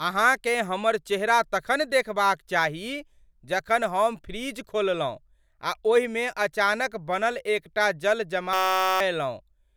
अहाँकेँ हमर चेहरा तखन देखबाक चाही जखन हम फ्रीजर खोललहुँ आ ओहिमे अचानक बनल एकटा जल जमाव पएलहुँ।